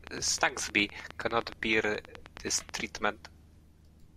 Snagsby cannot bear this treatment.